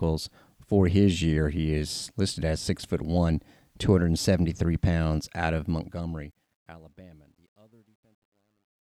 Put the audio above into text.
for his year. He is listed as six foot one, 273 pounds, out of Montgomery, Alabama. The other defensive lineman